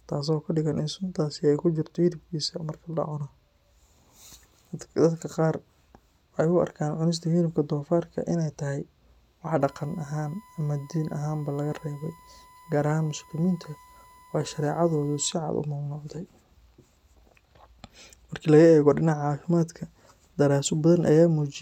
taasoo ka dhigan in suntaasi ay ku jirto hilibkiisa marka la cuno. Dadka qaar waxay u arkaan cunista hilibka doofaarka inay tahay wax dhaqan ahaan ama diin ahaanba laga reebay, gaar ahaan muslimiinta oo ay shareecadoodu si cad u mamnuucday. Marka laga eego dhinaca caafimaadka, daraasado badan ayaa muujiyay